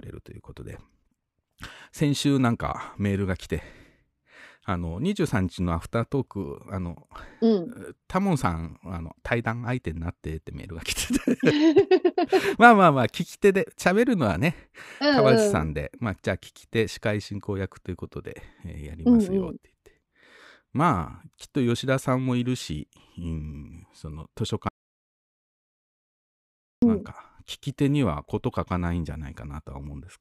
れるということで先週なんかメールが来てあの23日のアフタートークあの、うん、タモンさんあの対談相手になってってメールが来てて まあまあまあ聞き手で喋るのはね川内さんで、うんうん、まあ、じゃあ聞き手司会進行役ということで、えー、やりますよって言って、うんうん、まあきっと吉田さんもいるし、うん、その図書館なんか聞き手には事書かないんじゃないかなとは思うんです